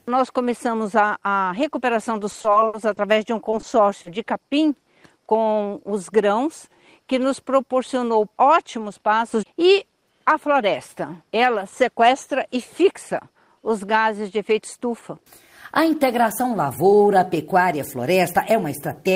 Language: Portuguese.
Nós começamos a, a, recuperação dos solos através de um consórcio de capim com os grãos que nos proporcionou ótimos passos e a floresta. Ela sequestra e fixa os gases de efeito estufa. A integração lavoura, pecuária, floresta é uma estratégia